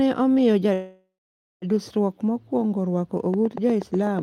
ne omiyo jadusruok mokuongo rwako ogut jo-Islam weyo rwako ogudu